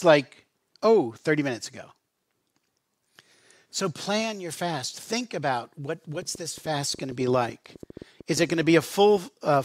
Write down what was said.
like, oh, 30 minutes ago. So plan your fast. Think about what, what's this fast going to be like? Is it going to be a full, uh,